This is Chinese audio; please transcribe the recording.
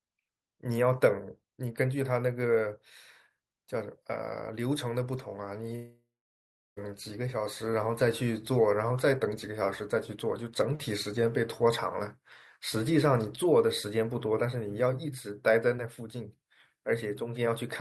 你要等，你根据它那个叫什呃流程的不同啊，你等几个小时，然后再去做，然后再等几个小时再去做，就整体时间被拖长了。实际上你做的时间不多，但是你要一直待在那附近。而且中间要去看